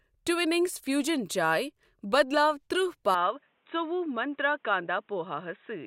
Twinings ففیوّجن چاے بدلاو ترہ پاو ژوٚوُہ منٛترٛا کانٛدا پوہا ہس سۭتۍ۔